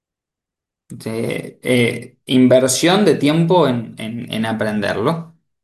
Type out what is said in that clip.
de, eh, inversión de tiempo en, en- en aprenderlo.